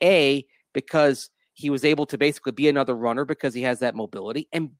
A, because he was able to basically be another runner because he has that mobility, and